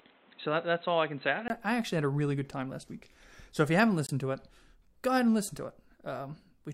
So that, that's all I can say. I, I, actually had a really good time last week. So if you haven't listened to it, go ahead and listen to it. Um, we